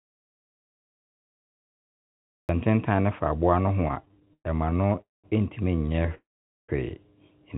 sɛ ntentan no fa no ho a, ne afei sɛ ntentan no fa aboa no ho a, ɛmma no ntumi nyɛ hwee.